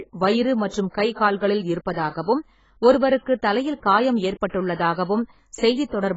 வயிறு மற்றும் கைகால்களில் இருப்பதாகவும், ஒருவருக்குத் தலையில் காயம் ஏற்பட்டுள்ளதாகவும் செய்தித்